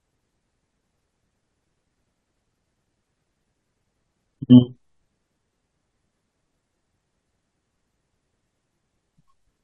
مم.